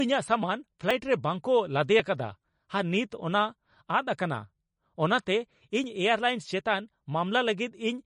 ᱤᱧᱟᱜ ᱥᱟᱢᱟᱱ ᱯᱷᱞᱟᱭᱤᱴ ᱨᱮ ᱵᱟᱝᱠᱚ ᱞᱟᱫᱮ ᱟᱠᱟᱫᱟ ᱟᱨ ᱱᱤᱛ ᱚᱱᱟ ᱟᱫ ᱟᱠᱟᱱᱟ ᱚᱱᱟᱛᱮ ᱤᱧ ᱮᱭᱟᱨᱞᱟᱭᱤᱱᱥ ᱪᱮᱛᱟᱱ ᱢᱟᱢᱞᱟ ᱞᱟᱹᱜᱤᱫ ᱤᱧ